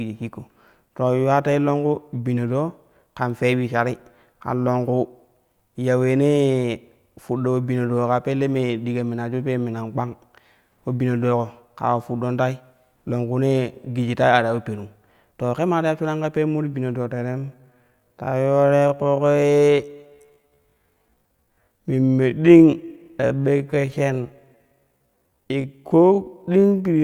giji shikko to yuwa tei longku bino doo kan fee be shari kan longku ya uleenee fuɗdo po bino doo kaa pelle inee diga minaju minan kpang po bino doo ka yiu fuddon tai longkuunee giji tai a ta yiu peru yo ke ma ti ya shuran ka peen luor bino doo teerem to yoorai ƙoƙo ye memme ding ta bekko shen ye ko ding pirii